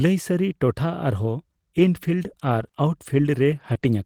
ᱞᱟᱹᱭᱥᱟᱹᱨᱤ ᱴᱚᱴᱷᱟ ᱟᱨᱦᱚᱸ 'ᱤᱱᱯᱷᱤᱞᱰ' ᱟᱨ 'ᱟᱣᱩᱴᱯᱷᱤᱞᱰ ᱿'ᱨᱮ ᱦᱟᱹᱴᱤᱧ